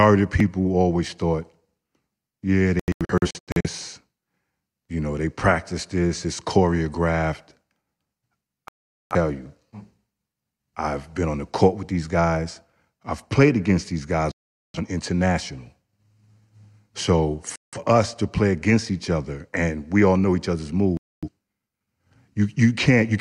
of people always thought yeah, they rehearsed this, you know, they practiced this, it's choreographed. tell you, I've been on the court with these guys. I've played against these guys gone international. So for us to play against each other and we all know each other's moves, you, you can't you